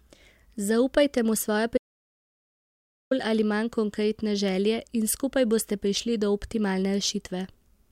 Zaupajte mu svoja bolj ali manj konkretne želje in skupaj boste prišli do optimalne rešitve.